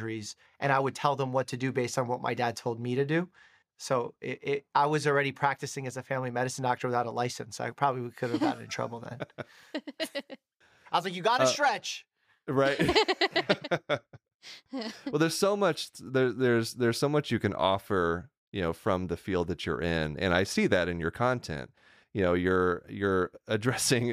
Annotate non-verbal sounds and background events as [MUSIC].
injuries and I would tell them what to do based on what my dad told me to do. So it, it, I was already practicing as a family medicine doctor without a license. I probably could have gotten in trouble then. [LAUGHS] I was like, you got to uh, stretch. Right. [LAUGHS] [LAUGHS] well, there's so much there, there's there's so much you can offer you know from the field that you're in and i see that in your content you know you're you're [LAUGHS] addressing